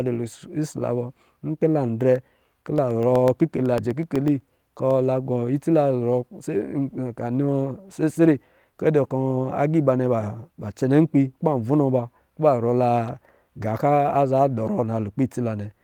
dɔ̄ ɔsɔ̄ la bɔ nkɔ̄ drɛ bɔ̄ kɔ̄ la zɔrɔ kikeli, la jɛ kika kɔ̄ la gɔ itsi la zɔrɔ se ka nɔ sesere kɛdɛ kɔ̄ agiba naɛ ba, ba cɛnɛ nkpi kɔ̄ ba vɔnɔ ba kɔ̄ ba zɔrɔ la, gā kɔ̄ aza dɔrɔ na lukpɛ itsi la nnɛ.